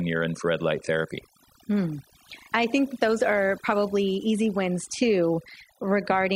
near infrared light therapy hmm. I think that those are probably easy wins too regarding,